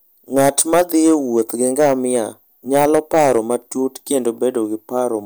Ng'at ma thi e wuoth gi ngamia nyalo paro matut kendo bedo gi paro